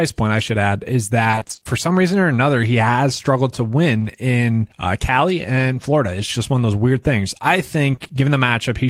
point, I should add, is that for some reason or another, he has struggled to win in uh, Cali and Florida. It's just one of those weird things. I think, given the matchup, he